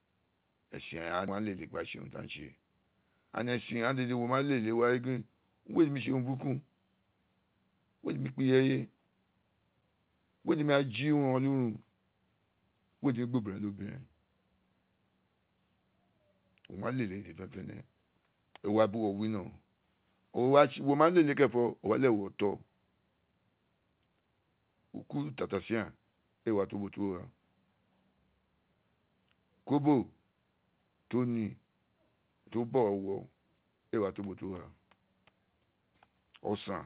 ẹsi gháàn owun áà lèlè gbẹ tse urun gháàn dèdè tí agháàntse ẹsi gháàn dede wo ma lélè wo wa ri gin we nemí tse urun buru kùn we gbe kpi irẹye ẹwe nẽmì re gba ji urun o̱ lu ran we gbe obirẹn ọ lo birẹn wo ma lèlè dede fénèfénè o wa bu uwo winõron wo ma lèlè kérèn fo o wa leghe uwo tọ uku tatasinán éè wa to ubo tí uwo gháà kobo tí o ní tí o bọghọ uwo éè wa to ubo. tí uwo gháà osààn